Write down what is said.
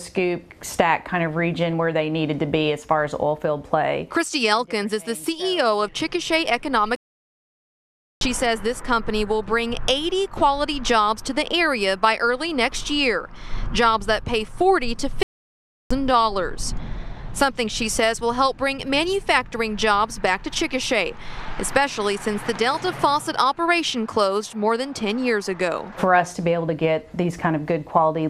scoop stack kind of region where they needed to be as far as oil field play. Christy Elkins is the CEO of Chickasha Economic She says this company will bring 80 quality jobs to the area by early next year, jobs that pay forty to $50,000. Something she says will help bring manufacturing jobs back to Chickasha, especially since the Delta Faucet operation closed more than 10 years ago. For us to be able to get these kind of good quality